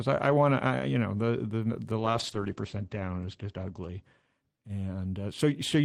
I, I want to. You know, the the the last thirty percent down is just ugly. And uh, so, so